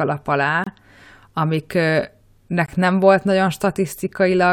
kalap alá, amiknek nem volt nagyon statisztikailag,